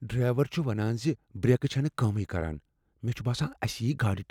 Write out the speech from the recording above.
Driver چھ ونان ز برٛیکہٕ چھنہٕ کٲمٕے کران۔ مےٚ چھ باسان اسہ ییہ گاڑ